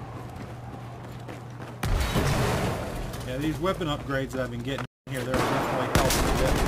Yeah, these weapon upgrades that I've been getting here, they're definitely helping